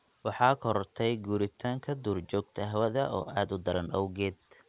Waxaa korortay guuritaanka duurjoogta hawada oo aad u daran awgeed.